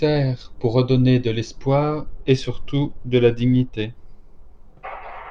pour redonner de l’espoir et surtout de la dignité.